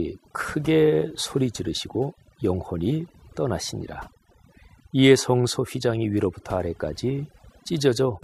크게 소리 지르시고 영혼이 떠나시니라. 이에 성소 휘장이 위로부터 아래까지 찢어져